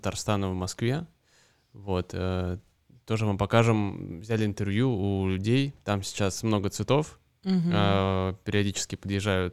Татарстана в Москве. Вот, э, тоже вам покажем. Взяли интервью у людей. Там сейчас много цветов. Угу. периодически подъезжают